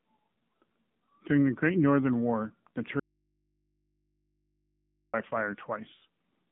During the Great Northern War, the church by fire twice.